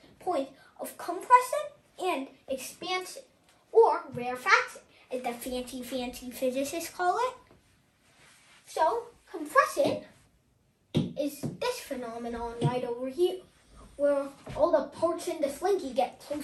points of compression and expansion or rarefaction, as the fancy, fancy physicists call it. So, compression is this phenomenon right over here, where all the parts in the slinky get closer